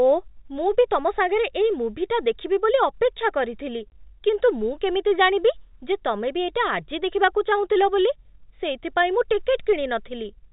ମୁଁ ବି ତମ ସାଙ୍ଗରେ ଏଇ ମୁଭିଟା ଦେଖିବି ବୋଲି ଅପେକ୍ଷା କରିଥିଲି, କିନ୍ତୁ ମୁଁ କେମିତି ଜାଣିବି ଯେ ତମେବି ଏଇଟା ଆଜି ଦେଖିବାକୁ ଚାହୁଁଥିଲ ବୋଲି, ସେଇଥିପାଇଁ ମୁଁ ଟିକେଟ୍ କିଣିନଥିଲି !